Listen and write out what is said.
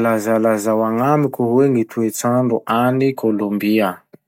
lazalazao agnamiko hoe gny toetsandro agny Kolombia?